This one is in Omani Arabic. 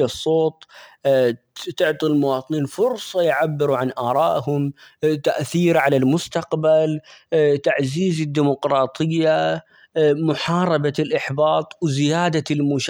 الصوت، -ت-تعطي المواطنين فرصة يعبروا عن آرائهم، تأثير على المستقبل تعزيز الديموقراطية ، محاربة الإحباط ،وزيادة المشاركة